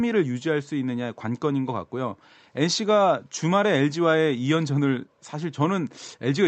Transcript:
3위를 유지할 수 있느냐의 관건인 것 같고요. NC가 주말에 LG와의 2연전을 사실 저는 LG가